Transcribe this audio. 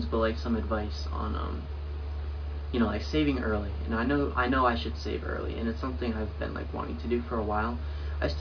but like some advice on, um, you know, like saving early. And I know I know I should save early, and it's something I've been like wanting to do for a while. I just